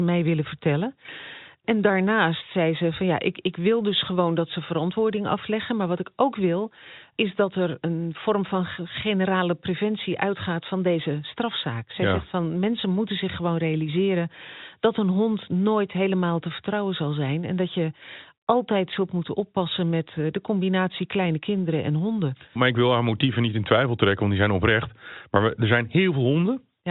mij willen vertellen. En daarnaast zei ze van ja, ik, ik wil dus gewoon dat ze verantwoording afleggen. Maar wat ik ook wil, is dat er een vorm van generale preventie uitgaat van deze strafzaak. Zij zegt van mensen moeten zich gewoon realiseren dat een hond nooit helemaal te vertrouwen zal zijn. En dat je altijd zult moeten oppassen met eh, de combinatie kleine kinderen en honden. Maar ik wil haar motieven niet in twijfel trekken, want die zijn oprecht. Maar er zijn heel veel honden en